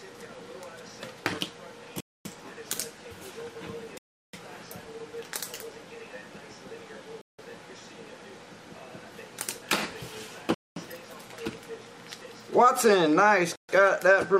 Watson, nice, got that for